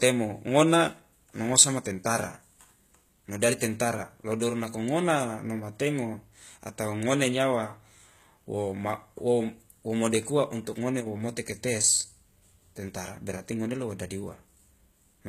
otemo ngona no ngosama tentara no dadi tentara lo duru nako ngona nomatengo atau ngone nyawa wo wo modekuwa untuk ngone wo moteke tes tentara berarti ngone lo wo dadi uwa